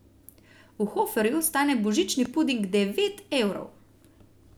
V Hoferju stane božični puding devet evrov.